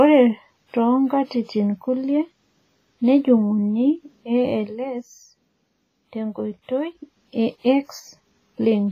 ore too nkatitin kulie kejunguni ALS te nkoitoi e X linked.